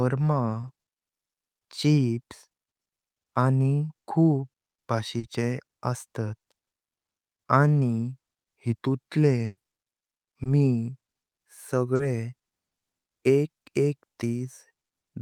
Shawarma, chips आनी खूप भाशिचे असात। आनी हे तुंलें मी सगळे एक एक दीस